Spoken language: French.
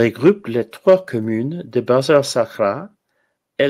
regroupe les trois communes de Bazer Sakhra,